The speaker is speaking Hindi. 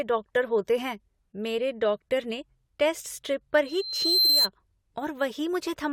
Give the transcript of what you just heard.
डॉक्टर होते हैं। मेरे डॉक्टर ने टेस्ट स्ट्रिप पर ही छींक दिया और वही मुझे थमा